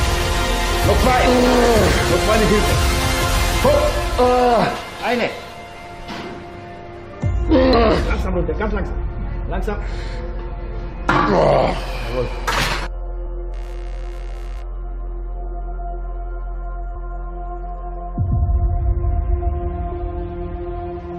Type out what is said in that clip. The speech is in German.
Noch zwei. Noch zwei nicht Hilfe. Hoch. Ah. Eine. Langsam runter, ganz langsam. Langsam. Jawohl.